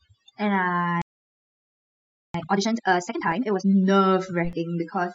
and I audition err second a time it was nerve wreaking because